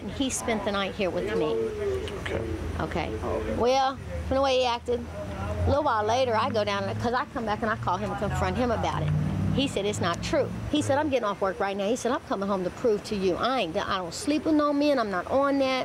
He spent the night here with me. Okay. Okay. Well, from the way he acted, a little while later, I go down because I come back and I call him and confront him about it. He said, it's not true. He said, I'm getting off work right now. He said, I'm coming home to prove to you I ain't, I don't sleep with no men. I'm not on that.